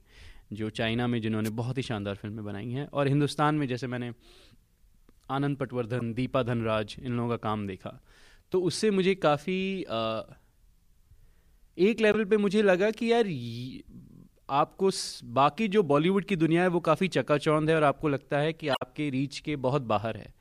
जो चाइना में जिन्होंने बहुत ही शानदार फिल्में बनाई हैं और हिंदुस्तान में जैसे मैंने आनंद पटवर्धन दीपा धनराज इन लोगों का काम देखा तो उससे मुझे काफ़ी uh, एक लेवल पे मुझे लगा कि यार आपको बाकी जो बॉलीवुड की दुनिया है वो काफ़ी चकाचौंध है और आपको लगता है कि आपके रीच के बहुत बाहर है